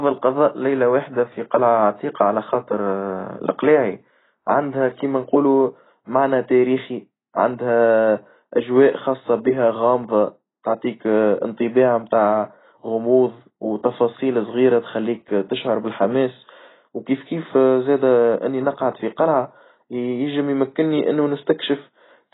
قضاء ليلة واحدة في قلعة عتيقة على خاطر القلاعي عندها كيما نقولو معنى تاريخي، عندها أجواء خاصة بها غامضة تعطيك انطباع متاع غموظ وتفاصيل صغيرة تخليك تشعر بالحماس، وكيف كيف زادا إني نقعد في قلعة يجم يمكني انو نستكشف